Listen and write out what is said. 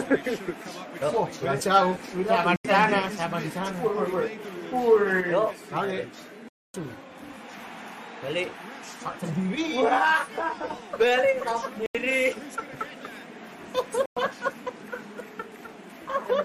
Oh, jauh. Sama di sana, sama di sana. Yo, kali. Bantu. Balik. Sak sendiri. Balik sendiri. Ini